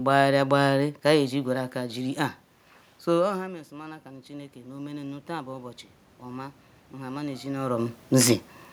gbariagbari kiayeji gwero aka jiriha so ohameru su menakanu chineke nu omene nu taa bu obuchi oma nuha ma nu ezi nu oro zi,